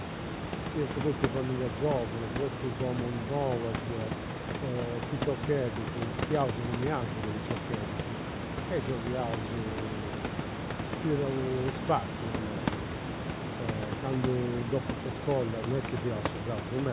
fiant totus familias giovanas, totu domus nobas e piciocheddus, fiaus u' iasci de piciocheddus. E gioghiaus, fiat u' spassiu po nosu. E candu, dopu sa iscola, non est chi fiaus bravus meda